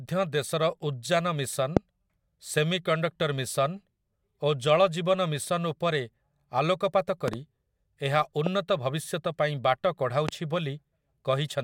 ମଧ୍ୟ ଦେଶର ଉଦ୍‌ଜାନ ମିଶନ୍, ସେମିକଣ୍ଡକ୍ଟର୍‌ ମିଶନ୍ ଓ ଜଳ ଜୀବନ ମିଶନ୍ ଉପରେ ଆଲୋକପାତ କରି ଏହା ଉନ୍ନତ ଭବିଷ୍ୟତ ପାଇଁ ବାଟ କଢ଼ାଉଛି ବୋଲି କହିଛନ୍ତି